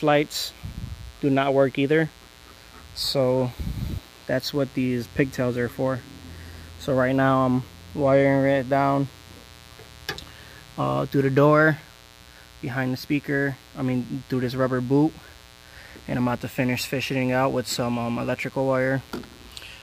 lights do not work either so that's what these pigtails are for so right now I'm wiring it down uh, through the door behind the speaker I mean through this rubber boot and I'm about to finish fishing out with some um, electrical wire